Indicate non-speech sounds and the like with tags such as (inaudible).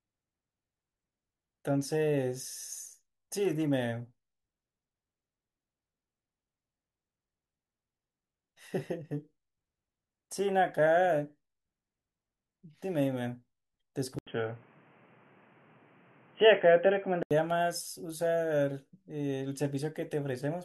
Entonces, sí, dime. (laughs) Sí, no, acá, dime, dime, te escucho. Sí, acá te recomendaría más usar eh, el servicio que te ofrecemos